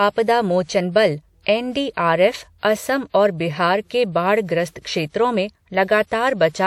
आपदा मोचन बल, N D R F Assam और बिहार के बाढ़ ग्रस्त क्षेत्रों में लगातार बचाव